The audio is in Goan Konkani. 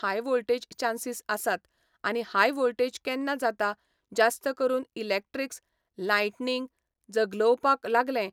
हाय वोल्टॅज चान्सीस आसात आनी हाय वोल्टॅज केन्ना जाता जास्त करून इलॅक्ट्रीस लायटनींग जगलोवपाक लागलें